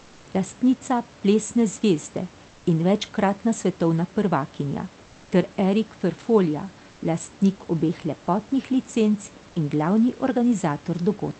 lastnica Plesne zvezde in večkratna svetovna prvakinja, ter Erik Ferfolja, lastnik obeh lepotnih licenc in glavni organizator dogodka.